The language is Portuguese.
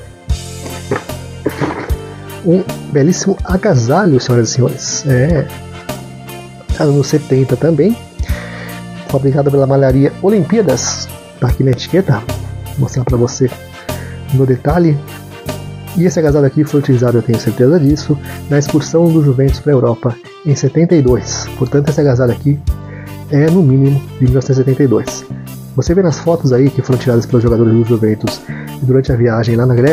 Um belíssimo agasalho, senhoras e senhores. É. Anos 70 também. Fabricado pela malharia Olimpíadas. Tá aqui na etiqueta. Vou mostrar para você no detalhe. E esse agasalho aqui foi utilizado, eu tenho certeza disso, na expulsão dos Juventus para a Europa em 72. Portanto, esse agasalho aqui é, no mínimo, de 1972. Você vê nas fotos aí que foram tiradas pelos jogadores do Juventus durante a viagem lá na